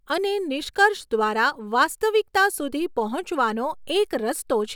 અને નિષ્કર્ષ દ્વારા વાસ્તવિકતા સુધી પહોંચવાનો એક રસ્તો